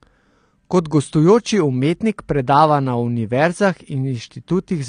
Kot gostujoči umetnik predava na univerzah in inštitutih